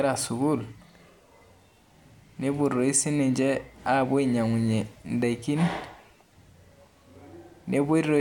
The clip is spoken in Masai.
sukuul nepuo toi sininche aapuo ainyiang'unyie ndaiki nepuoi tooi